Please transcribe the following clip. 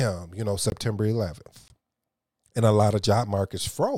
bam, you know, September 11th, and a lot of job markets